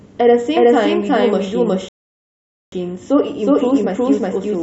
at the same time we do machines so it improves my skills also